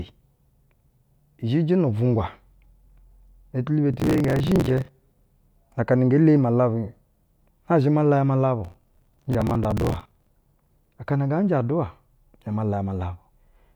izhiji nu-uvwungwa, no tulubo ti biye ngɛ zhinjɛ, na aka na nge leyi malabu, um nazhɛ ma lapa malabu, nzhɛ ma nda aduwa, akana nga njɛ aduwa, nzhɛ ma laya malabu.